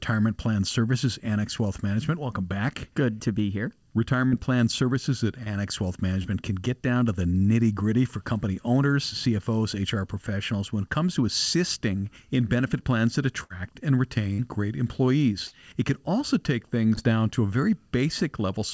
Retirement Plan Services, Annex Wealth Management. Welcome back. Good to be here. Retirement plan services at Annex Wealth Management can get down to the nitty gritty for company owners, CFOs, HR professionals when it comes to assisting in benefit plans that attract and retain great employees. It can also take things down to a very basic level so